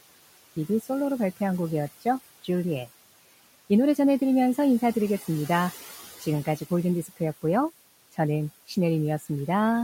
깁이 솔로로 발표한 곡이었죠. 줄리엣. 이 노래 전해드리면서 인사드리겠습니다. 지금까지 골든디스크였고요. 저는 신혜림이었습니다.